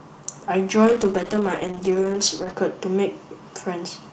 I joined to better my endurance record to make friends